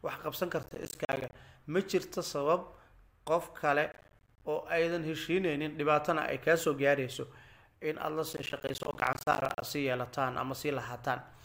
wax qabsan karta iskaaga ma jirto sabab qof kale oo aydan heshiinaynin dhibaatana ay kaasoo gaarayso in aada la sii shaqayso oo gacan saara ah si yeelataan ama sii lahataan